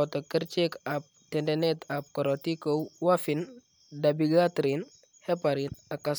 kercheek ab tendeneet ab korotik kou warfin, dabigatran, heparin ak